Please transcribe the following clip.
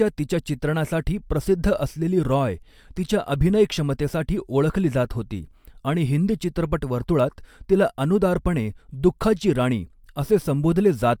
तिच्या चित्रणासाठी प्रसिद्ध असलेली रॉय तिच्या अभिनय क्षमतेसाठी ओळखली जात होती, आणि हिंदी चित्रपट वर्तुळात तिला अनुदारपणे 'दुख्खाची राणी' असे संबोधले जात